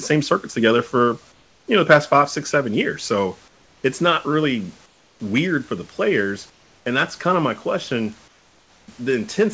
same circuits together for, you know, the past five, six, seven years. So it's not really weird for the players. And that's kind of my question. The intensity